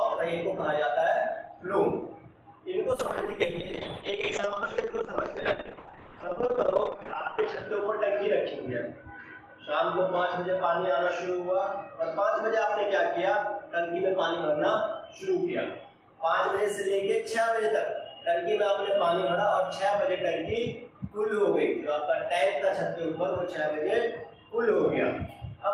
और एक को कहा जाता है लोन इनको समझने के लिए एक एग्जांपल के थ्रू समझते हैं सपोज करो आपके छत के ऊपर टंकी रखी हुई है शाम को पांच बजे पानी आना शुरू हुआ और पांच बजे आपने क्या किया टंकी में पानी भरना शुरू किया पाँच बजे से लेके छह बजे तक टंकी में आपने पानी भरा और छह बजे टंकी फुल हो गई जो आपका टैंक था छत के ऊपर वो छह बजे फुल हो गया अब